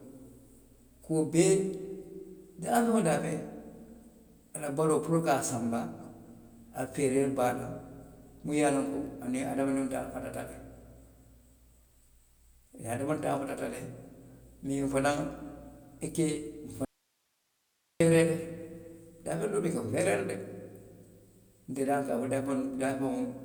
kuo bee daa woo daa rek a la baluo puru ka a sanba a feeree be a la miŋ ye a loŋ ko aniŋ hadamadiŋo taa fatata le, aniŋ hamadiŋo taa fatata le ñiŋ fanaŋ i ka n fanaŋ feere daafeŋo doolu i ka n feeree le de daafeŋolu